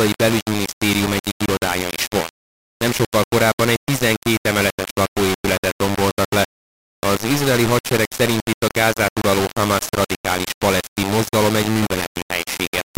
belügyminisztérium egyik irodája is volt. Nem sokkal korábban egy 12 emeletes lakóépületet romboltak le. Az izraeli hadsereg szerint itt a gázát uraló Hamas radikális palesztin mozgalom egy műveleti helységet